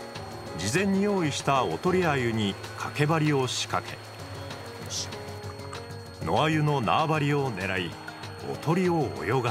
事前に用意したおとり鮎に掛け針を仕掛け野鮎の縄張りを狙いおとりを泳が